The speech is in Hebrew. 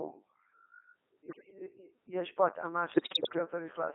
יש פה התאמה שסטיב קר צריך